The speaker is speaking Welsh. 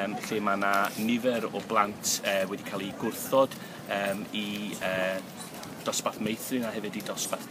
lle mae yna nifer o blant e, wedi cael eu gwrthod e, i e, dosbarth meithrin a hefyd i dosbarth